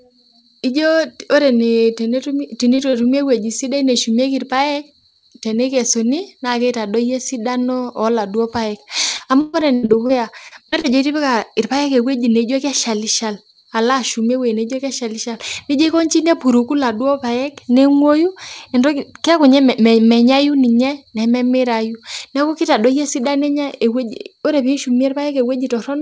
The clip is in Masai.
Ijo ore tenetumi tenitu etumi ewueji sidai neshumieki irpaek tenekesuni, na kitadoyio esidano oladuo paek. Amu ore enedukuya, matejo itipika irpaek ewueji naijo keshalishal, alo ashumie ewoi naijo keshalishal. Nijo aikoji nepuruku laduo paek neng'oyu, entoki keeku nye menyayu ninye, nememirayu. Neeku kitadoyio esidano enye ewueji ore pishumie irpaek ewueji torronok,